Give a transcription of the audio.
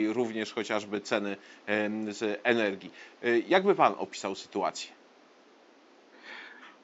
również chociażby ceny z energii. E, jakby Pan opisał sytuację?